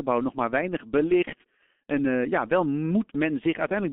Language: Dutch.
nog maar weinig belicht. En eh, ja, wel moet men zich uiteindelijk